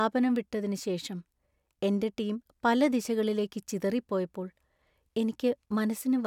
സ്ഥാപനം വിട്ടതിന് ശേഷം എന്‍റെ ടീം പല ദിശകളിലേക്ക് ചിതറിപ്പോയപ്പോൾ എനിക്ക് മനസ്സിന്